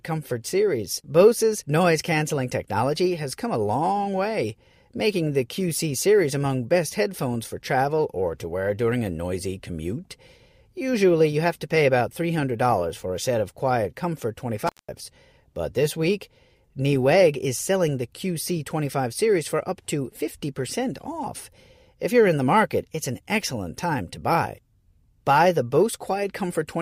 Comfort series. Bose's noise canceling technology has come a long way, making the QC series among best headphones for travel or to wear during a noisy commute. Usually, you have to pay about $300 for a set of Quiet Comfort 25s, but this week, Newegg is selling the QC25 series for up to 50% off. If you're in the market, it's an excellent time to buy. Buy the Bose Quiet Comfort